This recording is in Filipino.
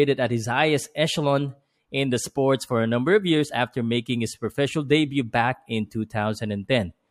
at his highest echelon in the sports for a number of years after making his professional debut back in 2010.